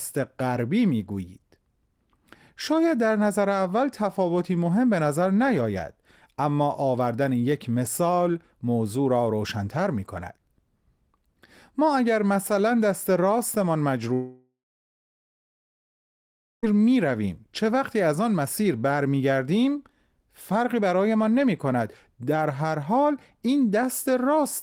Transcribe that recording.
غربی میگویید شاید در نظر اول تفاوتی مهم به نظر نیاید اما آوردن یک مثال موضوع را روشنتر می کند ما اگر مثلا دست راستمان مجروح می رویم چه وقتی از آن مسیر برمیگردیم فرقی برای ما نمی کند در هر حال این دست راست